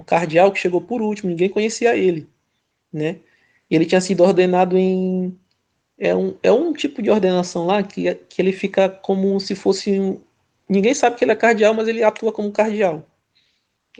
cardeal que chegou por último, ninguém conhecia ele, né? E ele tinha sido ordenado em. É um, é um tipo de ordenação lá que, é- que ele fica como se fosse um. Ninguém sabe que ele é cardeal, mas ele atua como cardeal.